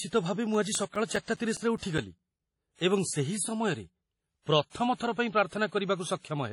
ଭାବେ ମୁଁ ଆଜି ସକାଳ ୪.୩୦ରେ ଉଠିଗଲି ଏବଂ ସେହି ସମୟରେ ପ୍ରଥମ ଥର ପାଇଁ ପ୍ରାର୍ଥନା କରିବାକୁ ସକ୍ଷମ